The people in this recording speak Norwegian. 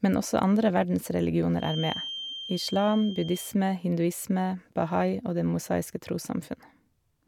Men også andre verdensreligioner er med - islam, buddhisme, hinduisme, bahai og det mosaiske trossamfunn.